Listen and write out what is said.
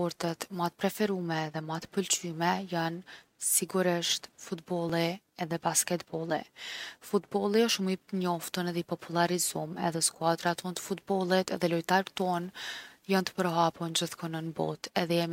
Sportet ma t’preferume edhe ma t’pëlqyme jon sigurisht futbolli edhe basketbolli. Futbolli osht shu- i njoftum edhe i popullarizum edhe skuadrat ton t’futbollit edhe lojtart ton jon t’përhapun gjithkun edhe jemi